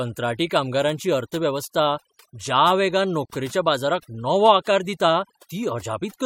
कंत्राटी कामगारांची अर्थवेवस्था ज्या वेगान नोकरेच्या बाजाराक नवो आकार दिता, ती अजापीत